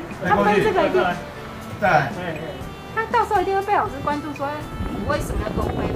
他背这个一定对，对。他到时候一定会被老师关注，说你为什么要偷回